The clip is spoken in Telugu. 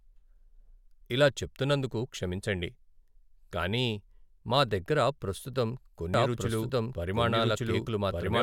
ఇలా చెప్తున్నందుకు క్షమించండి, కానీ మా దగ్గర ప్రస్తుతం కొన్ని రుచులు, పరిమాణాల కేక్లు మాత్రమే